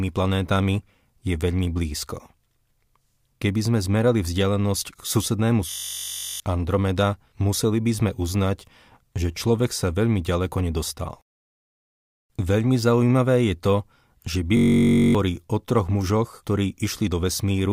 planétami je veľmi blízko. Keby sme zmerali vzdialenosť k susednému Andromeda, museli by sme uznať, že človek sa veľmi ďaleko nedostal. Veľmi zaujímavé je to, že Biblia hovorí o troch mužoch, ktorí išli do vesmíru